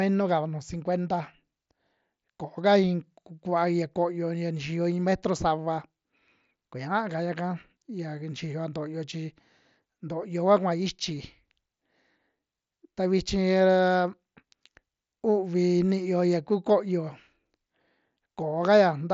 meno kava nuju cincuenta kooka iin kuva ya koyo ya nixiyo iin metro sava, kuñaa kaya'ka yia nixiyoa ntoyo chi, ntoyo kua kuaa ichi ta vichi ra uuvi niyo ya kuu koyo koo kaya nta